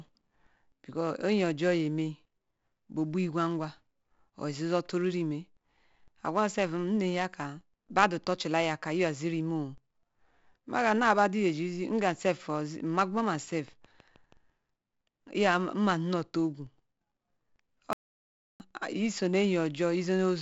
because enyi ojo nameh weh gbu ngwa gwa orh zi zo tururu imeh agwa self nnem yaka badu touch ly akah izo turu imeh